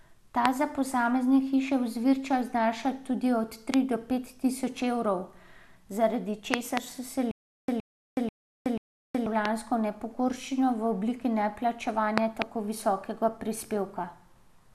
Ta za posamezne hiše v Zvirčah znaša tudi od tri do pet tisoč evrov, zaradi česar so se državljansko nepokorščino v obliki neplačevanja tako visokega prispevka.